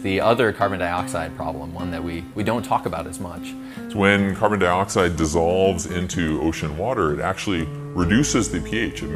the other carbon dioxide problem, one that we, we don't talk about as much. So when carbon dioxide dissolves into ocean water, it actually reduces the pH. It